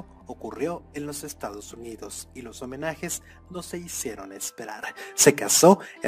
ocurrió en los Estados Unidos y los homenajes no se hicieron esperar. Se casó